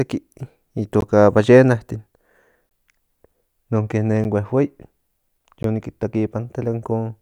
seki itoka ballenatin nonke nen huehuei yo nik kiitak ipan tele inkon